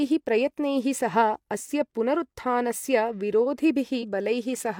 प्रयत्नैः सः अस्य पुनरुत्थानस्य विरोधिभिः बलैः सह